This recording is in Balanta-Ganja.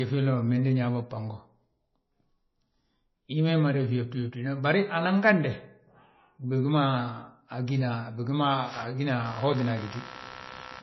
filli ma ma bimindi nyaa bo fbango. imee mada fyóbdi yobdina bari, anan gande bigi ma agína, bigi ma agina, ahotina a giti.